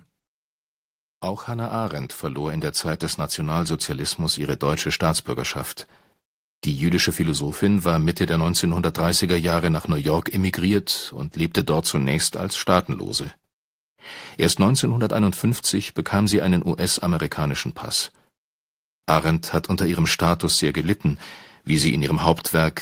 Auch Hannah Arendt verlor in der Zeit des Nationalsozialismus ihre deutsche Staatsbürgerschaft. Die jüdische Philosophin war Mitte der 1930er Jahre nach New York emigriert und lebte dort zunächst als Staatenlose Erst 1951 bekam sie einen US-amerikanischen Pass. Arendt hat unter ihrem Status sehr gelitten, wie sie in ihrem Hauptwerk